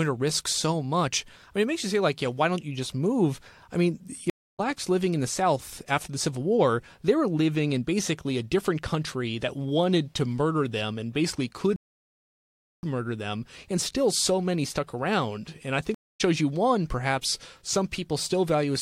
to risk so much. I mean, it makes you say like, yeah, why don't you just move? I mean, you blacks living in the South after the Civil War, they were living in basically a different country that wanted to murder them and basically could murder them, and still so many stuck around. And I think shows you one, perhaps some people still value a